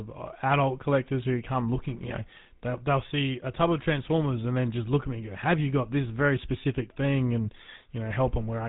of uh, adult collectors who come looking you know they'll, they'll see a tub of transformers and then just look at me and go have you got this very specific thing and you know help them where I